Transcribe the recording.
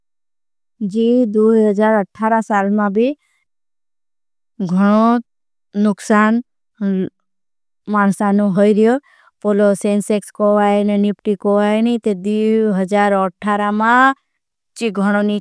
जी साल मा भी गणो नुक्सान मानसानो है रियो। पोलो सेंशेक्स को आये ने निप्टी को आये नी ते दी मा जी गणो